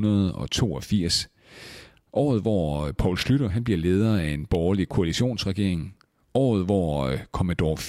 1982. Året, hvor Paul Slytter han bliver leder af en borgerlig koalitionsregering året, hvor øh, Commodore